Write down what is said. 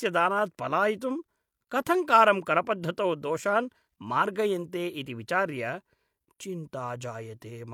दानात् पलायितुं कथङ्कारं करपद्धतौ दोषान् मार्गयन्ते इति विचार्य चिन्ता जायते